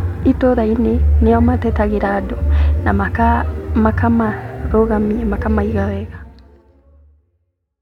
itũũra-inĩ nĩo matetagĩra andũ na makamarũgamia makamaiga wega.